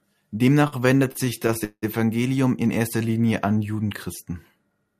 Demnach wendet sich das Evangelium in erster Linie an Judenchristen.